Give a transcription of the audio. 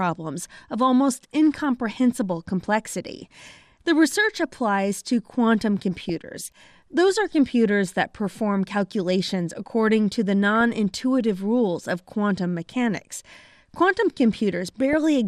problems of almost incomprehensible complexity. The research applies to quantum computers. Those are computers that perform calculations according to the non intuitive rules of quantum mechanics. Quantum computers barely